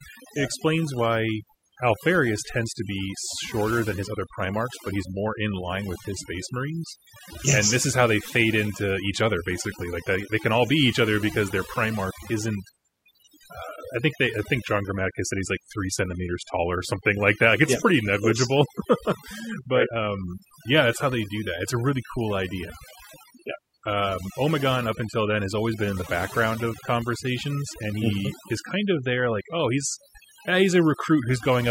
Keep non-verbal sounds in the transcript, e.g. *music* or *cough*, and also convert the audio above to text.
yeah. explains why Alpharius tends to be shorter than his other Primarchs, but he's more in line with his Space Marines. Yes. And this is how they fade into each other, basically. Like they, they can all be each other because their Primarch isn't – uh, I think they, I think John Grammaticus said he's like three centimeters taller or something like that. Like it's yeah, pretty negligible, *laughs* but right. um, yeah, that's how they do that. It's a really cool idea. Yeah. Um, Omegon up until then has always been in the background of conversations, and he mm-hmm. is kind of there, like, oh, he's uh, he's a recruit who's going